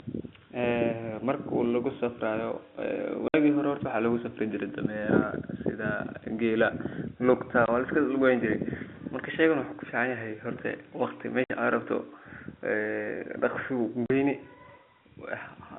ee marki lagu safrayo ee waagi hore horta waxaa lagu safri jire dameraha sida geela lugta waa la iska lugeyn jire marka sheygan waxuu ku ficanyhay waqti mesha aad rabto ee dhaqsi